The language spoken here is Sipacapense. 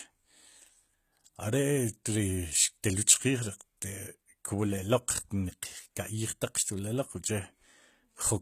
are tli xtelul chqiij, ri te xku'blelaq ni xtiq ka'yij taq ataq xtule'laq uche jun